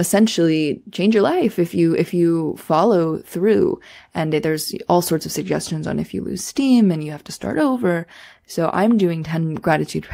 essentially change your life if you if you follow through and there's all sorts of suggestions on if you lose steam and you have to start over so I'm doing 10 gratitude